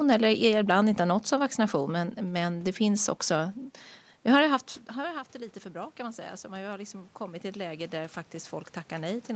eller ibland inte har nåtts av vaccination. Men, men det finns också, vi har haft, har haft det lite för bra kan man säga. Så man har liksom kommit till ett läge där faktiskt folk tackar nej till någonting